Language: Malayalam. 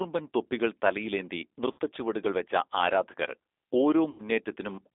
കൂർമ്പൻ തൊപ്പികൾ തലയിലേന്തി നൃത്തചുവടുകൾ വെച്ച ആരാധകർ ഓരോ മുന്നേറ്റത്തിനും